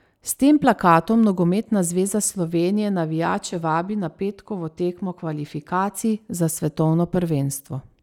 S tem plakatom Nogometna zveza Slovenije navijače vabi na petkovo tekmo kvalifikacij za svetovno prvenstvo.